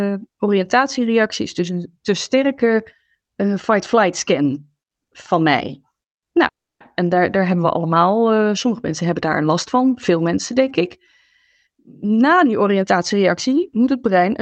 oriëntatiereactie, is dus een te sterke fight-flight scan van mij. Nou, en daar, daar hebben we allemaal, eh, sommige mensen hebben daar een last van, veel mensen denk ik. Na die oriëntatiereactie moet het brein